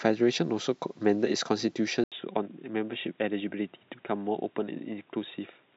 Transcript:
federation also amended its constitutions on remembership eligibility to can more open and inclusive